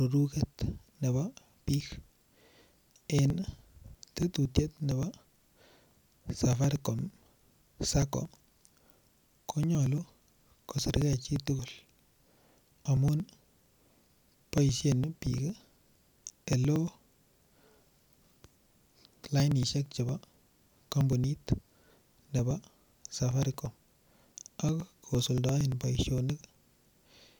karuruket nebo biik en tetutiet nebo safaricom sacco konyolu koserkei chitugul amun boishen biik eloo lainishek chebo kompunit nebo safaricom ak kosuldaen boishonik